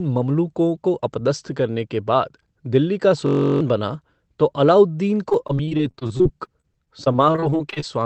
ममलूकों को अपदस्थ करने के बाद दिल्ली का सुल्तान बना, तो अलाउद्दीन को अमीर ए तुज़ूक, समारोहों के स्वामी